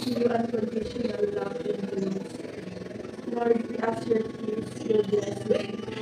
see your unconditional love and grace. Lord, we ask your peace, your blessing,